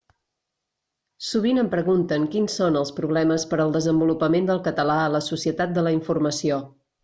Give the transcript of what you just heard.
Sovint em pregunten quins són els problemes per al desenvolupament del català a la societat de la informació.